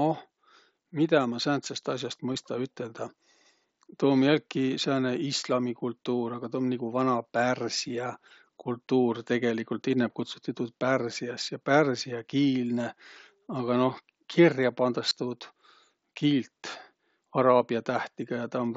midä ma sääntsest as'ast mõista üteldäq? Tuu um jälki sääne islami kultuur, aga tuu um nigu Vana-Pärsiä kultuur tegeligult. Innemb kutsuti tuud Pärsiäs ja pärsiäkiilne. Aga noh, kirjä pandas tuud kiilt araabia tähtiga ja taa um